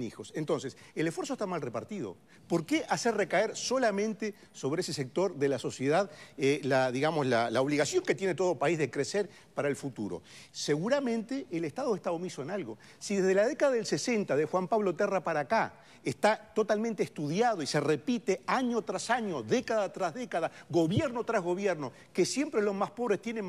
hijos. Entonces, el esfuerzo está mal repartido. ¿Por qué hacer recaer solamente sobre ese sector de la sociedad eh, la, digamos, la obligación que tiene todo país de crecer para el futuro? Seguramente el Estado está omiso en algo. Si desde la década del 60, de Juan Pablo Terra para acá, está totalmente estudiado y se repite año tras año, década tras década, gobierno tras gobierno que siempre los más pobres tienen